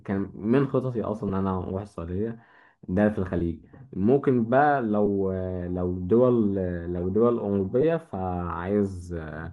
كان من خططي اصلا ان انا اروح السعوديه ده في الخليج ممكن بقى لو لو دول لو دول اوروبيه فعايز